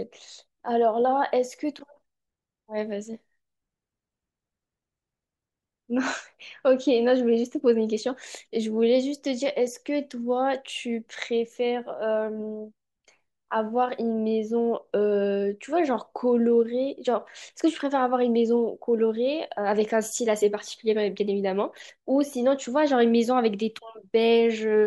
Alors là, est-ce que toi... Ouais, vas-y. Non. Ok, non, je voulais juste te poser une question. Je voulais juste te dire, est-ce que toi, tu préfères... euh, avoir une maison, euh, tu vois, genre colorée. Genre, est-ce que tu préfères avoir une maison colorée, euh, avec un style assez particulier, bien bien évidemment, ou sinon, tu vois, genre une maison avec des tons beige, euh,